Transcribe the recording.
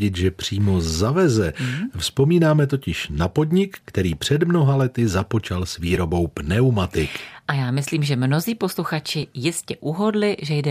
že přímo zaveze. Mm-hmm. Vzpomínáme totiž na podnik, který před mnoha lety započal s výrobou pneumatik. A já myslím, že mnozí posluchači jistě uhodli, že jde